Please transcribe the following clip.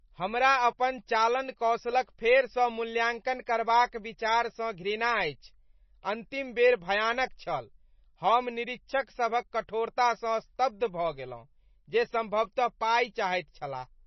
हमरा अपन चालन कौशलक फेरसँ मूल्याँकन करबाक विचारसँ घृणा अछि। अन्तिम बेर भयानक छल। हम निरीक्षकसभक कठोरतासँ स्तब्ध भऽ गेलहुँ जे सम्भवतः पाइ चाहैत छलाह।